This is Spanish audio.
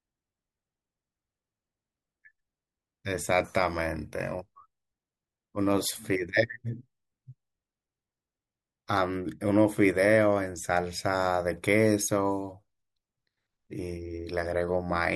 Exactamente, u- unos fideos, unos fideos en salsa de queso y le agrego